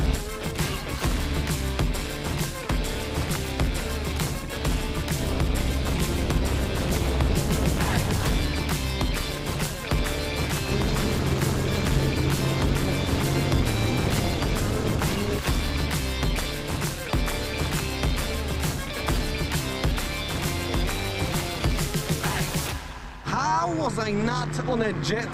on a jet